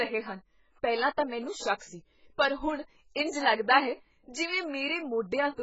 ਰਹੇ ਹਨ ਪਹਿਲਾਂ ਤਾਂ ਮੈਨੂੰ ਸ਼ੱਕ ਸੀ, ਪਰ ਹੁਣ ਇੰਝ ਲੱਗਦਾ ਹੈ ਜਿਵੇਂ ਮੇਰੇ ਮੋਢਿਆਂ